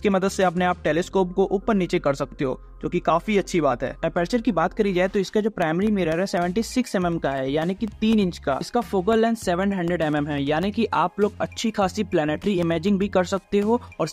मदद से अपने आप टेलीस्कोप को ऊपर नीचे कर सकते हो जो कि काफी अच्छी बात है अपर्चर की बात करी जाए तो इसका जो प्राइमरी मिरर है 76 सिक्स mm का है यानी कि तीन इंच का इसका फोकल लेंथ 700 हंड्रेड mm है यानी कि आप लोग अच्छी खासी प्लेनेटरी इमेजिंग भी कर सकते हो और